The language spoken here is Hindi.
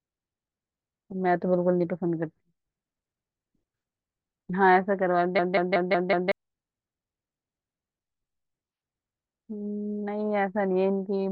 मैं तो बिल्कुल नहीं पसंद करती हाँ ऐसा करवा हम्म, नहीं ऐसा नहीं है इनकी